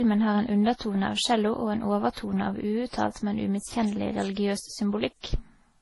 har en undertone av cello og en overtone av uuttalt, men umiskjennelig religiøs symbolikk.